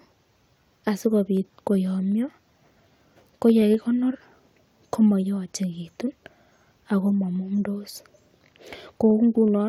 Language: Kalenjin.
asikobit oyomnyo ko ye kikonor komayochegitu ago mamumndos. Kou ngunon